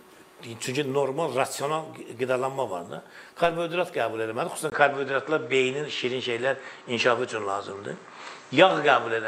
çünki normal, rasional qidalanma var da. Karbohidrat qəbul eləməli. Xüsusən karbohidratlar beynin şirin şeylər inkişafı üçün lazımdır. Yağ qəbul